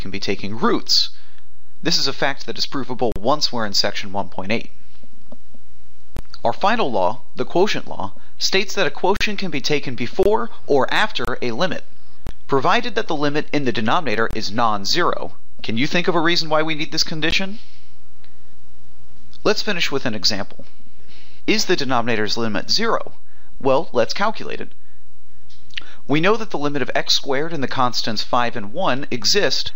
can be taking roots. This is a fact that is provable once we're in section 1.8. Our final law, the quotient law, states that a quotient can be taken before or after a limit, provided that the limit in the denominator is non-zero. Can you think of a reason why we need this condition? Let's finish with an example. Is the denominator's limit zero? Well, let's calculate it. We know that the limit of x squared and the constants 5 and 1 exist,